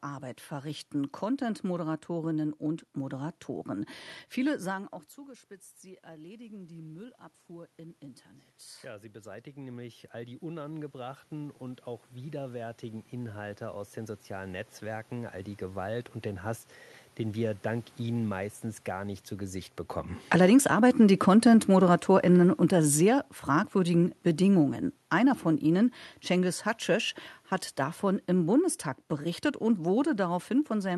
Arbeit verrichten. Content-Moderatorinnen und Moderatoren. Viele sagen auch zugespitzt, sie erledigen die Müllabfuhr im Internet. Ja, sie beseitigen nämlich all die unangebrachten und auch widerwärtigen Inhalte aus den sozialen Netzwerken, all die Gewalt und den Hass, den wir dank ihnen meistens gar nicht zu Gesicht bekommen. Allerdings arbeiten die Content-ModeratorInnen unter sehr fragwürdigen Bedingungen. Einer von ihnen, Cengiz Hatschesch, hat davon im Bundestag berichtet und wurde daraufhin von seinem